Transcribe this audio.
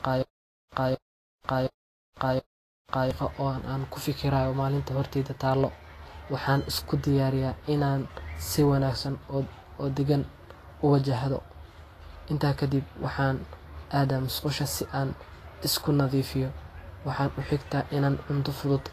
daqiiqo oo aan ku fikirayo maalinta horteyda taalla, waxaana isku diyaariyaa inaan si wanaagsan oo deggan u wajahdo. Intaa kadib, waxaan aadaa musqusha si aan isugu nadiifiyo, waxaana ku xigta in aan cunto fudud